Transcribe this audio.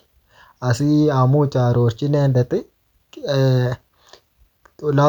asimuch arorchi inendet, um ole